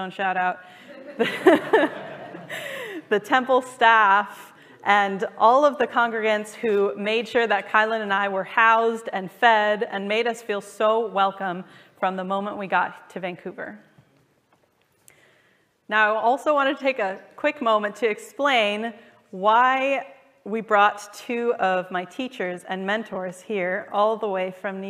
own shout out, the, the Temple staff, and all of the congregants who made sure that Kylan and I were housed and fed and made us feel so welcome from the moment we got to Vancouver. Now, I also want to take a quick moment to explain why we brought two of my teachers and mentors here all the way from New